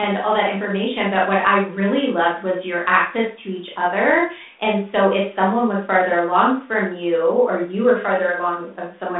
and all that information. But what I really loved was your access to each other. And so if someone was farther along from you or you were farther along of someone